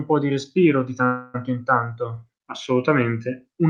po' di respiro di tanto in tanto, assolutamente, una